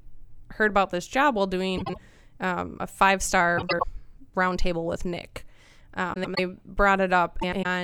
heard about this job while doing um, a five star roundtable with Nick. Um, and they brought it up, and